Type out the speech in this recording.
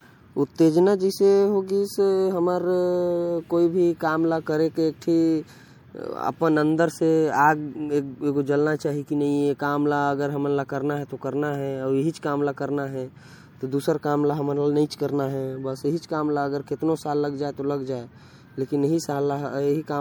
उत्तेजना जैसे हो गइस हमर कोई भी काम करे। की एक ठे अपन अंदर एक आग जलना चाहि। की हमन ला एही काम ला करना है मतलब करना है। सालों साल तक होही ला करना है। जब तक ओमे सफलता न मिल जाये ओहि ला करना